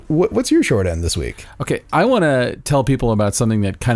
wh- what's your short end this week? Okay, I want to tell people about something that kind